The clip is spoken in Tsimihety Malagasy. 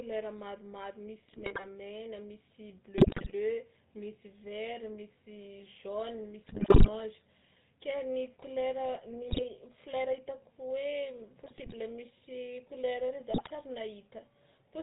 kolera maromaro: misy menamena, misy bleu bleu, misy vert, misy jaune, misy ny orange; ke ny kolera ny folera hitako hoe possible misy kolera re za tsy ary nahita,